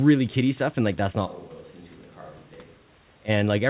really kiddie stuff, and like that's not what we're listening to in the car these days. And like